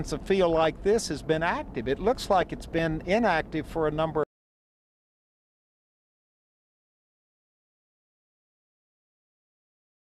a field like this has been active? It looks like it's been inactive for a number trees